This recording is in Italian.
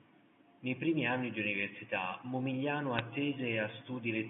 Nei primi anni di università, Momigliano attese a studi